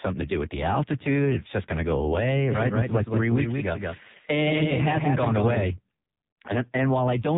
something to do with the altitude. It's just going to go away, right? And this is like three weeks ago. And it hasn't gone away. And, and while I don't